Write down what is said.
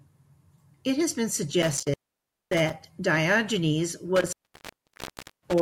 It has been suggested Diogenes was